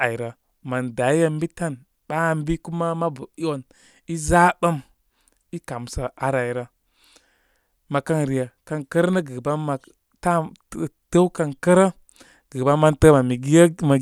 áy rə. Mən dá ən bi tan ɓa ən bi. Kuma mabu i on i zaɓəm, i kám sə ar áy rə. mə kən re, kən kərə nə gɨban mə kam tew kən kərə, gɨban məntəə mən mə gé mə